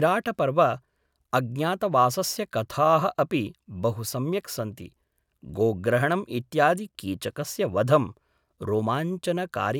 विराटपर्व अज्ञातवासस्य कथाः अपि बहु सम्यक् सन्ति गोग्रहणम् इत्यादि कीचकस्य वधम् रोमाञ्चनकारिकथाः